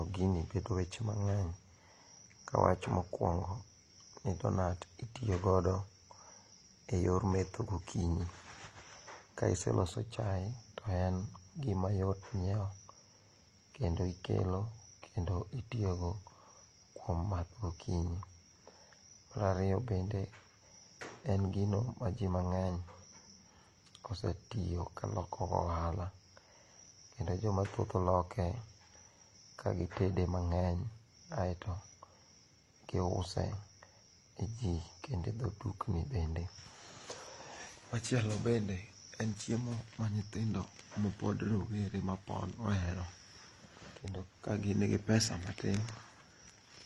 ginie keto weche mangeny, ka wach mokuongo' ni donuts itiyo godo e yor metho gokinyi, kai iseloso chai to en gima yot nyiewo gokinyi kendo ikelo kendo itiyogodo kuom math gokinyi. Marariyo bende en gino ma ji mange'ny osetiyogodo ka loko godo ohala, kendo jomathoth loke kagitede mangeny aeto giuse ne ji kendo ne jodukni bende, machielo bende en chiemo ma nyithindo ma pod rowere ma pon ohero kendo ka gin gi pesa matin